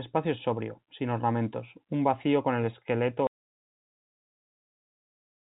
espacio es sobrio, sin ornamentos, un vacío con el esqueleto